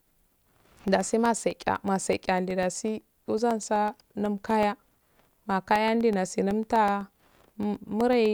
daasi umshe ssha umshe ssha dasi uzamsa ndom kaya makaya inakay umdu dasu ndamtttah um umrre